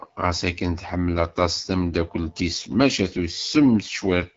ɣas akken tḥemmel aṭas tameddakelt-is maca tusem cwiṭ.